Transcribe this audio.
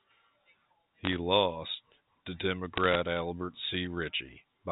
He lost to Democrat Albert C. Ritchie